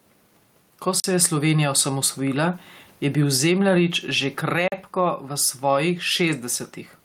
Ko se je Slovenija osamosvojila, je bil Zemljarič že krepko v svojih šestdesetih.